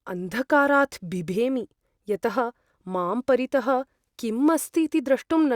अन्धकारात् बिभेमि यतः मां परितः किम् अस्तीति द्रष्टुं न